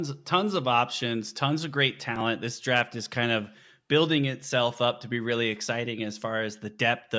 tons of options, tons of great talent. This draft is kind of building itself up to be really exciting as far as the depth